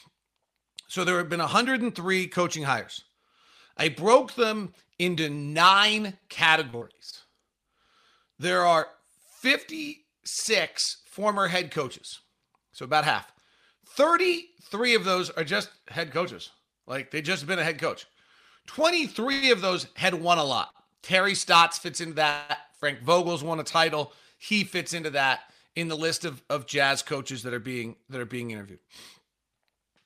So there have been 103 coaching hires. I broke them into nine categories. There are 56 former head coaches, so about half. 33 of those are just head coaches. Like they just been a head coach. 23 of those had won a lot. Terry Stotts fits into that. Frank Vogel's won a title. He fits into that in the list of, of jazz coaches that are being that are being interviewed.